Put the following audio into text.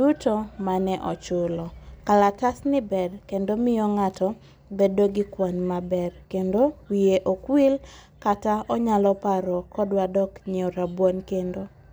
duto mane ochulo. Kalatasni ber kendo omiyo ng'ato bedo gi kwan maber, kendo wiye ok wil kata onyalo paro ka odwa dok nyiewo rabuon kendo.